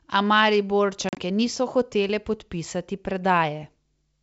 A Mariborčanke niso hotele podpisati predaje.